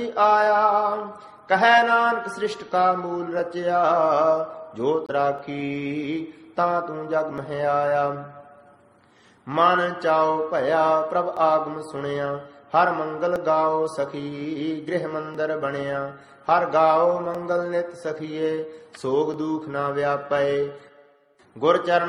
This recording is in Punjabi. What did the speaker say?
ਆਇਆ ਕਹੈ ਨਾਨਕ ਸ੍ਰਿਸ਼ਟ ਕਾ ਮੂਲ ਰਚਿਆ ਜੋਤ ਰਾਖੀ ਤਾਂ ਤੂੰ ਜਗ ਮਹਿ ਆਇਆ ਮਨ ਚਾਉ ਭਇਆ ਪ੍ਰਭ ਆਗਮ ਸੁਣਿਆ ਹਰ ਮੰਗਲ ਗਾਓ ਸਖੀ ਗ੍ਰਹਿ ਮੰਦਰ ਬਣਿਆ ਹਰ ਗਾਓ ਮੰਗਲ ਨਿਤ ਸਖੀਏ ਸੋਗ ਦੁਖ ਨਾ ਵਿਆਪੈ ਗੁਰ ਚਰਨ